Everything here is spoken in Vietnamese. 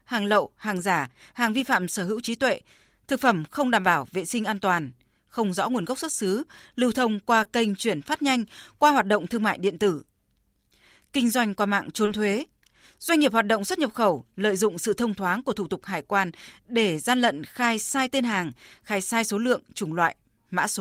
hàng lậu, hàng giả, hàng vi phạm sở hữu trí tuệ, thực phẩm không đảm bảo vệ sinh an toàn, không rõ nguồn gốc xuất xứ, lưu thông qua kênh chuyển phát nhanh, qua hoạt động thương mại điện tử. Kinh doanh qua mạng trốn thuế, doanh nghiệp hoạt động xuất nhập khẩu lợi dụng sự thông thoáng của thủ tục hải quan để gian lận khai sai tên hàng, khai sai số lượng, chủng loại, mã